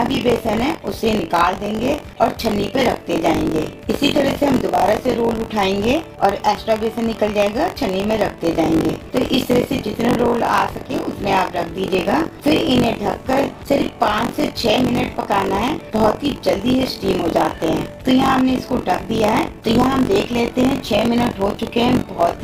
भी बेसन है उसे निकाल देंगे और छन्नी पे रखते जाएंगे इसी तरह से हम दोबारा से रोल उठाएंगे और एक्स्ट्रा बेसन निकल जाएगा छन्नी में रखते जाएंगे तो इस तरह से जितने रोल आ सके उतने आप रख दीजिएगा फिर इन्हें ढककर सिर्फ पाँच से छह मिनट पकाना है हैं बहुत ही जल्दी ये स्टीम हो जाते हैं तो यहाँ हमने इसको ढक दिया है तो यहाँ हम देख लेते हैं छह मिनट हो चुके हैं बहुत